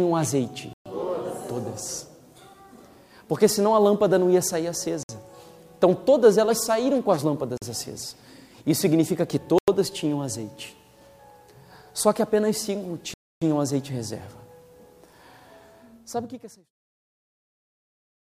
azeite? Todas. todas. Porque senão a lâmpada não ia sair acesa. Então todas elas saíram com as lâmpadas acesas. Isso significa que todas tinham azeite. Só que apenas cinco tinham azeite reserva. Sabe o que essa história me mostra? Na sequência